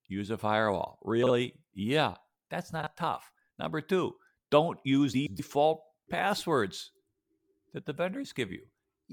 use a firewall. Really? Yeah, that's not tough. Number two, don't use default passwords that the vendors give you.